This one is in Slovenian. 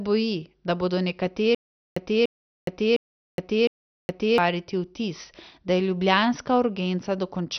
boji, da bodo nekateri ustvariti vtis, da je ljubljanska urgenca